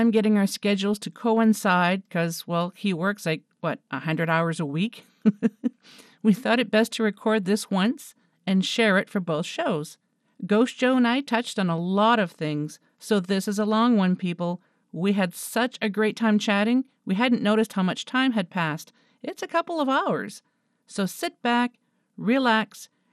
getting our schedules to coincide, because, well, he works like, what, 100 hours a week? we thought it best to record this once and share it for both shows. Ghost Joe and I touched on a lot of things, so this is a long one, people. We had such a great time chatting, we hadn't noticed how much time had passed. It's a couple of hours. So sit back relax,